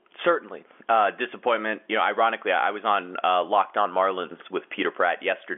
Certainly, uh, disappointment. You know, ironically, I was on uh, Locked On Marlins with Peter Pratt yesterday,